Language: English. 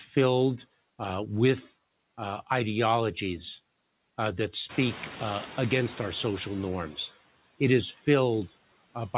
filled uh, with uh, ideologies uh, that speak uh, against our social norms. It is filled uh, by